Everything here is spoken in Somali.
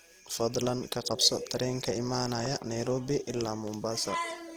fadlan ka qabso tareen ka imanaya nairobi ilaa mombasa